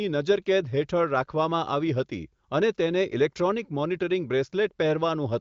નજરકેદ હેઠળ રાખવામાં આવી હતી અને તેને ઇલેક્ટ્રોનિક મોનિટરિંગ બ્રેસલેટ પહેરવાનું